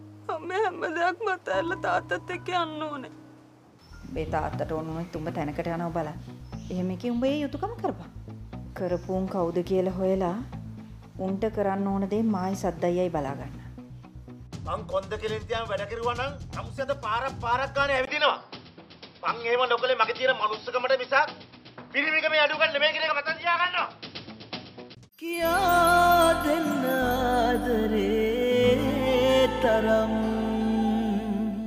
අම්ම හැම දෙයක් මත ඇල්ල තාත්තත් එක්ක යන්න ඕනේ. බේ තාත්තට ඕනුනේ තුඹ තැනකට යනව බලන්න. එහෙම එකේ උඹ ඒ යුතුයකම කරපන්. කරපුන් කවුද කියලා හොයලා උන්ට කරන්න ඕන දේ මායි සද්දయ్యයි බලා ගන්න. මං කොන්ද කෙලින් තියාම වැඩ කරුවා නම් අමුසෙන්ද පාරක් පාරක් ගානේ ඇවිදිනවා. මං එහෙම නොකලේ මගේ තියෙන මනුස්සකමට මිසක් පිරිමිකම අඩු ගන්න නෙමෙයි කියන එක මතක තියාගන්නවා. किया दिन नादरे तरम